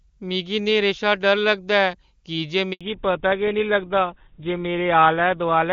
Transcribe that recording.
मिगी न्हेरे शा डर लगदा ऐ की जे मिगी पता गै निं लगदा जे मेरे आलै-दुआलै